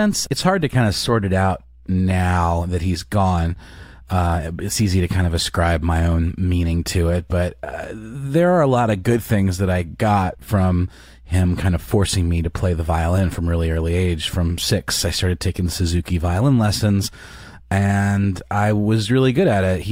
sense it's hard to kind of sort it out now that he's gone. Uh, it's easy to kind of ascribe my own meaning to it, but uh, there are a lot of good things that I got from him kind of forcing me to play the violin from really early age. From six, I started taking Suzuki violin lessons and I was really good at it.